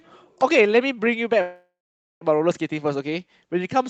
okay let me bring you back about roller skating first okay when it comes